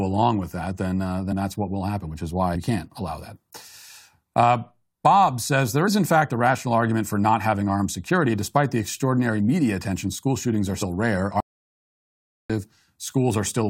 along with that, then uh, then that's what will happen, which is why we can't allow that. Uh, Bob says there is, in fact, a rational argument for not having armed security. Despite the extraordinary media attention, school shootings are still rare. Armed expensive. Schools are still